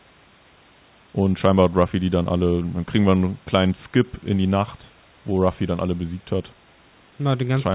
schreitet. Und scheinbar hat Ruffy die dann alle, dann kriegen wir einen kleinen Skip in die Nacht, wo Ruffy dann alle besiegt hat. Na, den ganzen scheinbar.